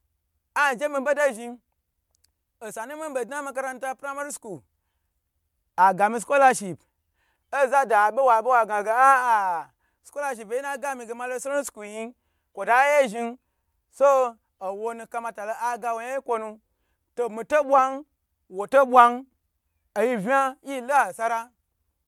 ayi je mi bo do zhni osa yi mibo dna nmakaranta nprimary school agami scholarship ozado ba wabe wa gna ge aa scholarshipiye naga mi yin ma lo secodnary school yin kwota ye zhni so owonu kamata agawo yan yi kwo nu to mito bwan woto bwa oyi vna yilo asara,